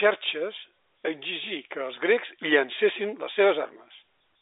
Xerxes exigí que els grecs llancessin les seves armes.